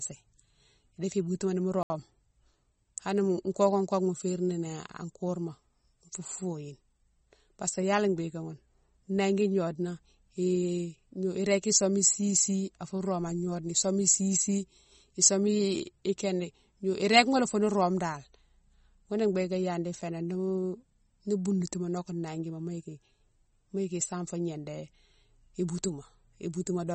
nifou boutouma mo rome hanni kokou koke mo férine niné an kourma fou foyine parce que yalé bigué ghoune nangui gnode na iréke same isi si afou rome an gnode na isame isi si isami ikédé, irékema lé foune rome dane ghounné bigué iyadi fénan nimo, ni boudoutouma noke nanguima mo yiki isame fo gnédé iboutouma- iboutouma